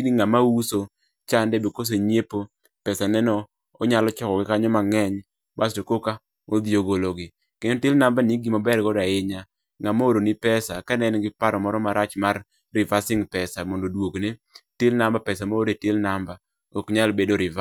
ng'ama uso, chande ni be kosenyiepo, pesane no, onyalo choko gi kanyo mang'eny basto koka, odhi ogologi. Kendo till number ni gima ober godo ahinya, ng'ama ooroni pesa, ka ne en giparo moro marach mar reversing pesa mondo oduogne, till number pesa moore till number, ok nyabedo